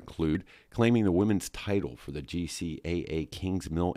include claiming the women's title for the GCAA Kingsmill